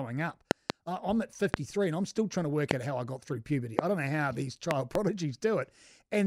growing up. I'm at 53 and I'm still trying to work out how I got through puberty. I don't know how these child prodigies do it. And